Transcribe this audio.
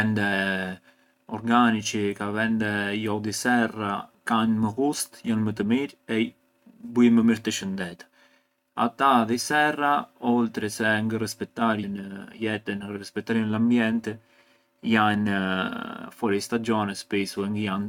vende organiçi, ka vende jo di serra, kanë më ghustë, janë më të mirë e bujën më mirë te shëndeta. Ata di serra, oltri se ngë rispitarjën jetën e ngë rispitarjën l’ambienti, janë fuori stagione spisu e ngë janë